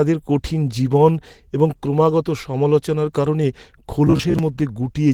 তাদের কঠিন জীবন এবং ক্রমাগত সমালোচনার কারণে খোলসের মধ্যে গুটিয়ে